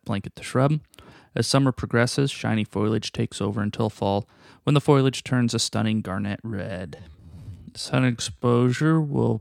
blanket the shrub. As summer progresses, shiny foliage takes over until fall, when the foliage turns a stunning garnet red. Sun exposure will